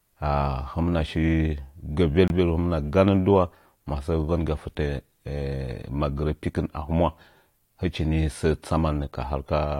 hɨmna shi gə vel velo hɨmna ganən dɨ nsa ma sə vənga ɓɨa magɨrə pikɨn a hɨmusa hɨchini səə tsamannə ka harka